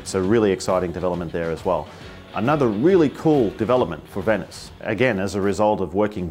So really exciting development there as well. Another really cool development for Venice, again as a result of working